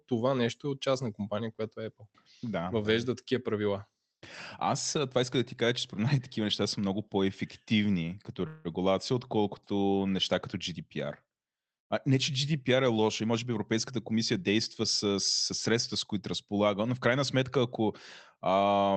това нещо е от частна компания, която е Apple. Да, Въвежда да. такива правила. Аз това иска да ти кажа, че според мен такива неща са много по-ефективни като регулация, отколкото неща като GDPR. А, не, че GDPR е лошо и може би Европейската комисия действа с, с средства, с които разполага, но в крайна сметка, ако а,